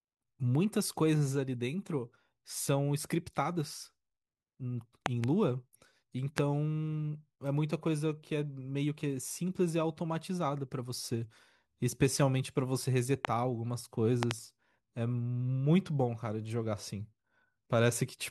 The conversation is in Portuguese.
muitas coisas ali dentro são scriptadas em em Lua, então é muita coisa que é meio que simples e automatizada para você, especialmente para você resetar algumas coisas. É muito bom, cara, de jogar assim. Parece que